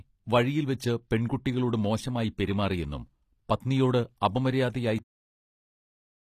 വഴിയിൽ വെച്ച് പെൺകുട്ടികളോട് മോശമായി പെരുമാറിയെന്നും പത്നിയോട് അപമര്യാദയായി